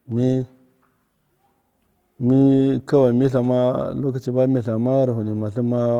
mi kawai mi tlama lokaci bami tlama ba gharaho nima tlɨnma